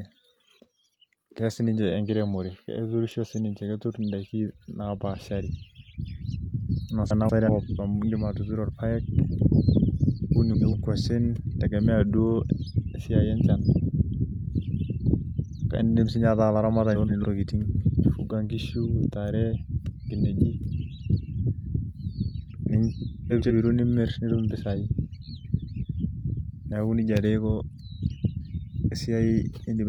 keas siiniche enkiremore Keturisho siininche ketur in'daiki naapashari ena sai tenkop amu indim atituro ilpaek niun ingwashen itegemea mee duo esiai enchan kake indim siiniye ataa olaramatani loontokiting aifuga ngishu, ntare, nkineji ninjo epiru nimir nitum impisai niaku nija taa iko esiai nii'dim